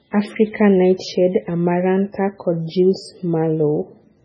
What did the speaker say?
African nightshade, Amarantha kod jew's mallow